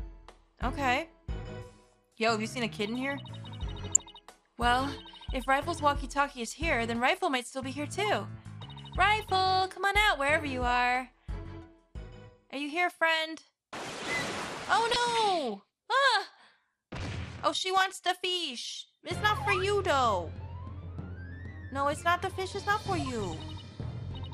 Okay. Yo, have you seen a kid in here? Well, if Rifle's walkie-talkie is here, then Rifle might still be here too. Rifle, come on out wherever you are. Are you here, friend? Oh no! Ah! Oh, she wants the fish. It's not for you though. No, it's not. The fish It's not for you.